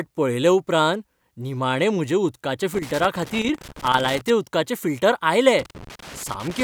पळयले उपरांत निमाणें म्हज्या उदकाच्या फिल्टराखातीर आलायते उदकाचे फिल्टर आयले. सामकें